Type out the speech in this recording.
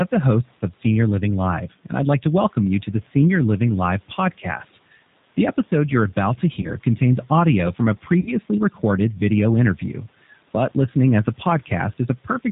of the hosts of Senior Living Live, and I'd like to welcome you to the Senior Living Live podcast. The episode you're about to hear contains audio from a previously recorded video interview, but listening as a podcast is a perfect